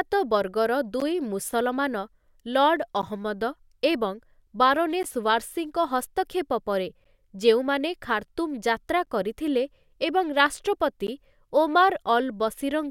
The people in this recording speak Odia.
ବର୍ଗର ଦୁଇ ମୁସଲମାନ, ଲର୍ଡ଼ ଅହମ୍ମଦ ଏବଂ ବାରୋନେସ୍‌ ଓ୍ୱାର୍ସିଙ୍କ ହସ୍ତକ୍ଷେପ ପରେ, ଯେଉଁମାନେ ଖାର୍ତୁମ୍ ଯାତ୍ରା କରିଥିଲେ ଏବଂ ରାଷ୍ଟ୍ରପତି ଓମାର୍‌ ଅଲ୍‌ବଶୀରଙ୍କୁ